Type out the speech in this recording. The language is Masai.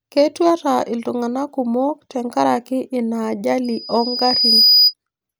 Ketuata iltung'anak kumok tengaraki ina ajali oongarrin